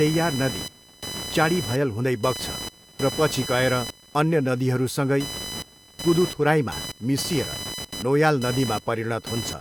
चेय्यार नदी चाडिभयल हुँदै बग्छ र पछि गएर अन्य नदीहरूसँगै कुदुथुराईमा मिसिएर नोयाल नदीमा परिणत हुन्छ।